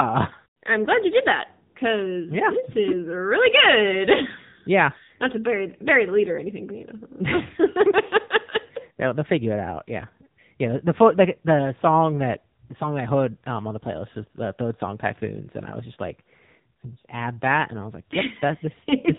are. I'm glad you did that because yeah. this is really good. Yeah. Not to bury bury the lead or anything, but you know. They'll, they'll figure it out. Yeah, yeah. The the, the, the song that the song that I heard um, on the playlist was the third song, Typhoons, and I was just like, just add that, and I was like, yep, that this this